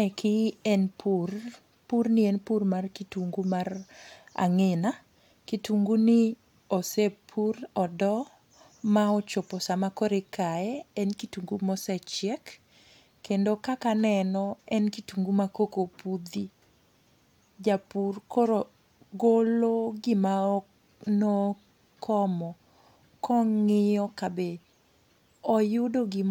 Maeki en pur. Purno en pur mar kitungu mar ang'ina. Kitungu ni osepur, odo, ma ochopo sama koro ikaye. En kitungu ma osechiek. Kendo kaka aneno en kitungu ma koka opudhi. Japur koro golo gima ok, no komo, kong'iyo ka be oyudo